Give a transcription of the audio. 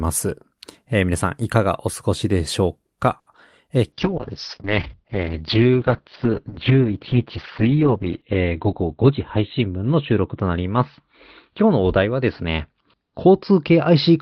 ます。えー、皆さん、いかがお過ごしでしょうか、えー、今日はですね、えー、10月11日水曜日、えー、午後5時配信分の収録となります。今日のお題はですね、交通系 IC